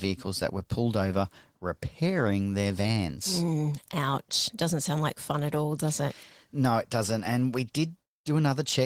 vehicles that were pulled over repairing their vans. Mm, ouch. Doesn't sound like fun at all, does it? No, it doesn't. And we did do another check.